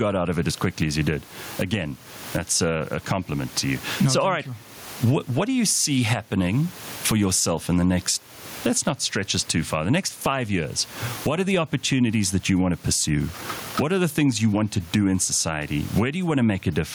got out of it as quickly as you did, again, that's a, a compliment to you. No, so all right, what what do you see happening for yourself in the next? Let's not stretch us too far. The next five years, what are the opportunities that you want to pursue? What are the things you want to do in society? Where do you want to make a